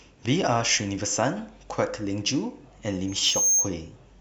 B R Sreenivasan Kwek Leng Joo and Lim Seok Hui